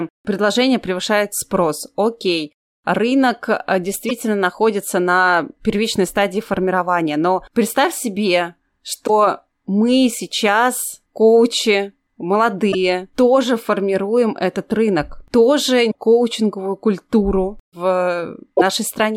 предложение превышает спрос. Окей, рынок э, действительно находится на первичной стадии формирования, но представь себе, что мы сейчас, коучи, молодые, тоже формируем этот рынок, тоже коучинговую культуру в нашей стране,